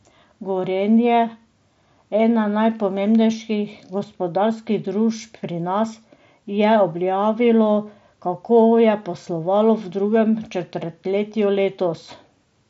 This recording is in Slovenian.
Gorenje, ena najpomembnejših gospodarskih družb pri nas, je objavilo, kako je poslovalo v drugem četrtletju letos.